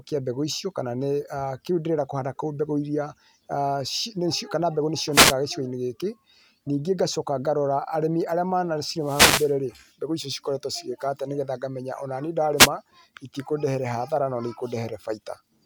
kĩa mbegũ icio ndĩrahanda kũu kana mbegũ nĩcionekaga gĩcigo-inĩ gĩkĩ. Ningĩ ngacoka ngarora arĩmi arĩa manacirĩma hau mbererĩ mbegũ icio ikoretwo ĩgĩka atia nĩgetha ngamenya o naniĩ ndarĩma itikũndehera hathara no nĩikũndehere baita.